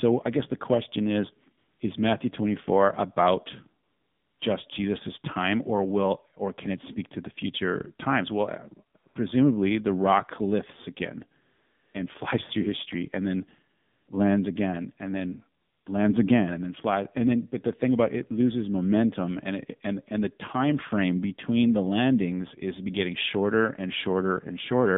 So I guess the question is is Matthew 24 about just Jesus's time or will or can it speak to the future times? Well, presumably the rock lifts again and flies through history and then lands again and then lands again and then flies and then but the thing about it, it loses momentum and it, and and the time frame between the landings is getting shorter and shorter and shorter